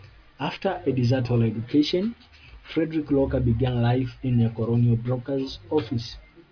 After a desultory education, Frederick Locker began life in a colonial broker's office.